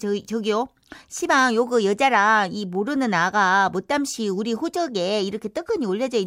저기 저기요. 시방 요거 여자랑 이 모르는 아가 못담시 우리 호적에 이렇게 뜨끈히 올려져